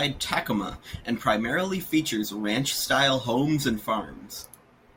Tacoma and primarily features ranch-style homes and farms.